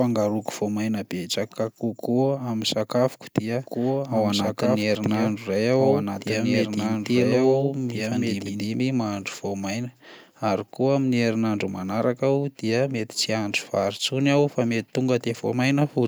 hampifangaroako voamaina betsaka kokoa amin'ny sakafoko dia anatin'ny herinandro iray aho dia mety intelo aho mifandimbindimby mahandro voamaina ary koa amin'ny herinandro manaraka aho dia mety tsy hahandro vary intsony aho fa mety tonga de voamaina